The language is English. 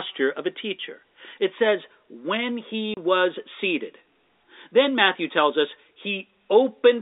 posture of a teacher. It says, when he was seated. Then Matthew tells us, he opened